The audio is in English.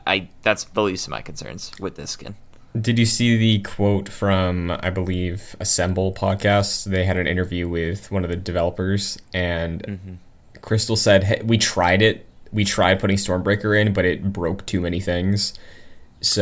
I that's the least of my concerns with this skin. Did you see the quote from I believe Assemble podcast? They had an interview with one of the developers, and mm-hmm. Crystal said, hey, "We tried it. We tried putting Stormbreaker in, but it broke too many things."